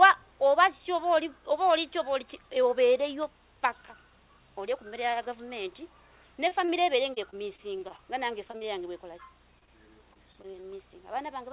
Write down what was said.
oba oba olikyo e, obeereyo paka olya ku mmere ya gavumenti ne famiry ebeere nga ekumisinga nga nange efamiry yange bwekolaki abaana bange